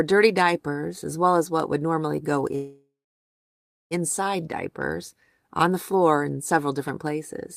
dirty diapers, as well as what would normally go inside diapers, on the floor in several different places.